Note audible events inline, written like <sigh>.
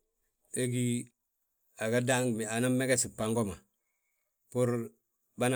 wegí aga, <hesitation> megesi fbango ma, bbúr bânan